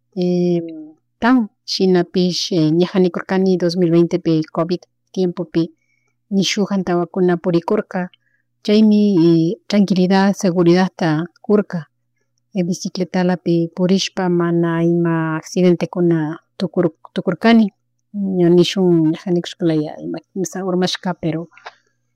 kan shinapis naja nikurkani dos mil ventepi covid tiempopi nishuk antawakuna purikurka chaymi tranquilidad, seguridadta kurka bicicletalapi purishpa mana ima accidentekuna tukur tukurkani ña nishun naja nikushkalaya ima quinsa urmashka pero